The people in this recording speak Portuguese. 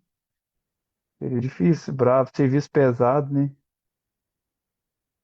Período difícil, bravo, serviço pesado, né?